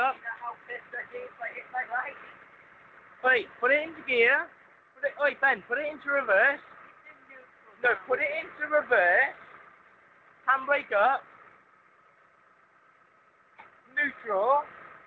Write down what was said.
up. Wait, put it into gear. Put it, wait, Ben, put it into reverse. No, put it into reverse. Handbrake up. Neutral.